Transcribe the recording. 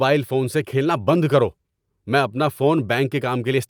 Mobile phone سے کھیلنا بند کرو۔ میں اپنا فون بینک کے کام کے لیے